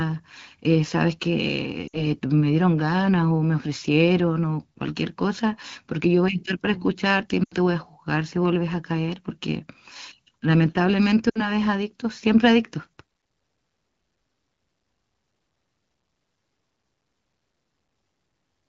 eh, sabes que eh, me dieron ganas o me ofrecieron o cualquier cosa, porque yo voy a estar para escucharte y no te voy a juzgar si vuelves a caer, porque lamentablemente vez adicto, siempre adicto.